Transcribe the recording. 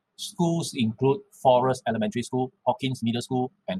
Schools include Forest Elementary School, Hawkins Middle School and